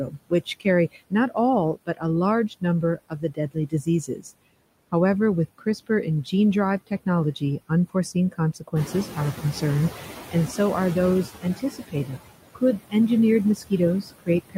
which carry not all, but a large number of the deadly diseases. However, with CRISPR and gene drive technology, unforeseen consequences are a concern, and so are those anticipated. Could engineered mosquitoes create parasites